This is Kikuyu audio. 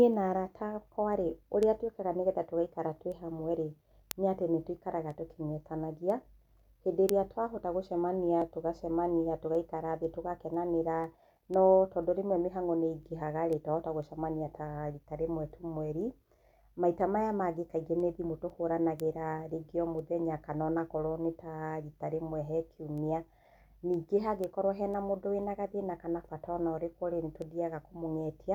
na arata akwa rĩ ũrĩa twĩkaga nĩgetha tũgaĩkara twĩ hamwe rĩ nĩ atĩ nĩtúĩkaraga tũkĩng'etanagĩa hĩndi ĩria twahota gũcemania tũgacemania tũgaikara thĩ tũgakenanĩra no tondũ rĩmwe mĩhango nĩĩngihaga rĩ, twahota gũcemania ta rĩta rĩmwe tu mweri, maita maya mangi kaingĩ ni thimũ tũhũranagĩra rĩngi o mũthenya kana onakorwo nĩ ta rita rimwe he kiũmia. Ningi hangikorwo hena mũndũ wĩna gathĩna kana bata ona ũriku nitũthiaga kũmũng'etia